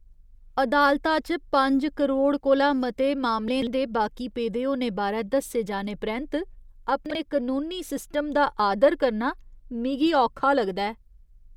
अदालता च पंज करोड़ कोला मते मामलें दे बाकी पेदे होने बारै दस्से जाने परैंत अपने कनूनी सिस्टम दा आदर करना मिगी औखा लगदा ऐ।